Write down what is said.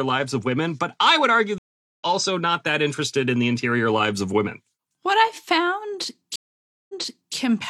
lives of women, but I would argue also not that interested in the interior lives of women. What I found